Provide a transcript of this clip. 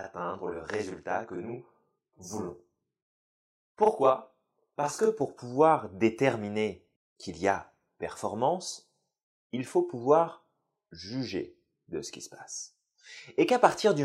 atteindre le résultat que nous voulons. Pourquoi Parce que pour pouvoir déterminer qu'il y a performance, il faut pouvoir juger de ce qui se passe. Et qu'à partir du